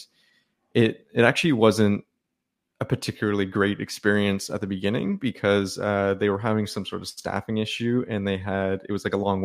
it it actually wasn't a particularly great experience at the beginning because uh, they were having some sort of staffing issue and they had it was like a long